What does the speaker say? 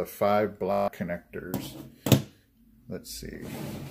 The five black connectors. Let's see.